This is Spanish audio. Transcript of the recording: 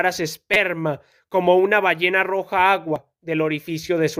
esperma como una ballena roja agua del orificio de su